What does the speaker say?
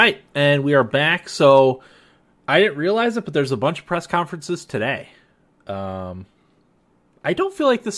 right, and we are back. So I didn't realize it, but there's a bunch of press conferences today. Um, I don't feel like this